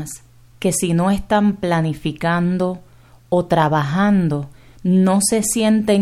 que si no están planificando o trabajando, no se sienten